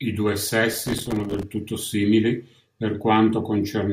I due sessi sono del tutto simili per quanto concernente